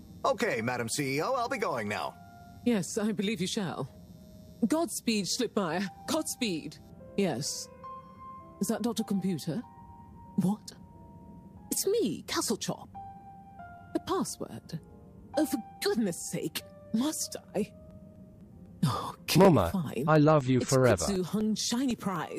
Okay, Madam CEO, I'll be going now. Yes, I believe you shall. Godspeed, Slipmeyer. Godspeed. Yes. Is that Dr. Computer? What? It's me, Castle Chop password. Oh, for goodness sake, must I? Oh, okay, Mama, fine. I love you it's forever. Katsu Hung Shiny Prize.